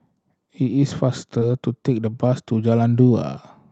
it is faster to take the bus to Jalan Dua